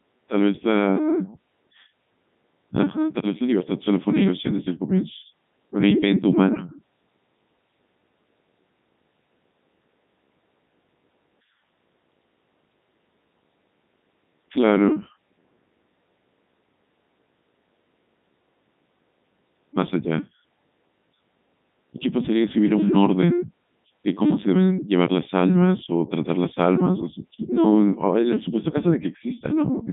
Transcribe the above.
Tal vez la, ajá, tal vez la libertad solo fue una ilusión desde el comienzo, un invento humano. Claro, más allá. ¿Qué pasaría si hubiera un orden de cómo se deben llevar las almas o tratar las almas? O sea, qui- no, o en el supuesto caso de que exista, ¿no?